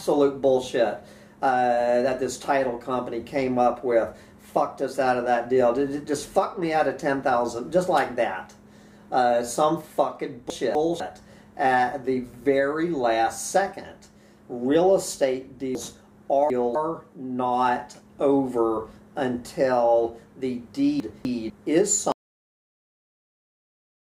absolute bullshit uh, that this title company came up with fucked us out of that deal. It just fucked me out of 10,000, just like that. Uh, some fucking bullshit at the very last second. Real estate deals are not over until the deed is ink